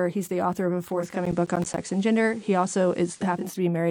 He's the author of a forthcoming book on sex and gender. He also is happens to be married to